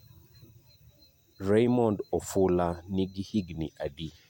Raymond Ofula nigi higni adi?